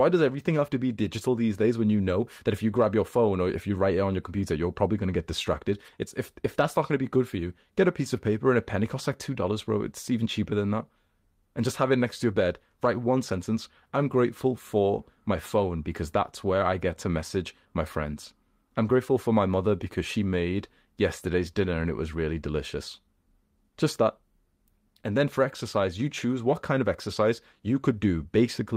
Why does everything have to be digital these days? When you know that if you grab your phone or if you write it on your computer, you're probably gonna get distracted. It's if if that's not gonna be good for you, get a piece of paper and a pen. It costs like two dollars, bro. It's even cheaper than that and just have it next to your bed. Write one sentence I'm grateful for my phone because that's where I get to message my friends. I'm grateful for my mother because she made yesterday's dinner and it was really delicious. Just that. And then for exercise, you choose what kind of exercise you could do basically